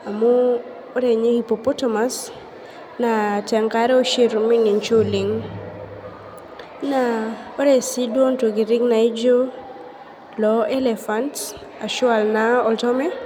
amu ore inye hippopotamus naa tenkare oshi etumi ninche oleng naa ore sii duo ntokiting naijo loo elephant ashua naa oltome